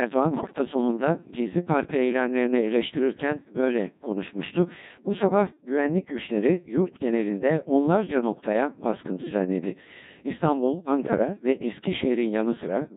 Erdoğan hafta sonunda Gezi Parkı eylemlerini eleştirirken böyle konuşmuştu. Bu sabah güvenlik güçleri yurt genelinde onlarca noktaya baskın düzenledi. İstanbul, Ankara ve Eskişehir'in yanı sıra